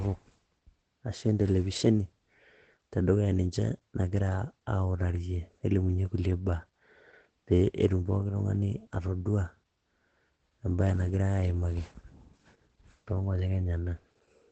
sapuk ashu entelevisheni te dukuya ninje egira autarie nelimunye kulie baa pee etum pooki tung'ani atodua embaye nagirai aimaki too nkonyek enyenak.